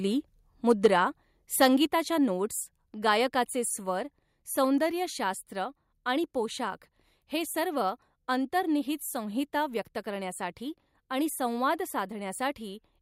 मुद्रा, संगीताच्या नोट्स, गायकाचे स्वर, सौंदर्यशास्त्र आणि पोशाख हे सर्व अंतर्निहित संहिता व्यक्त करण्यासाठी आणि संवाद साधण्यासाठी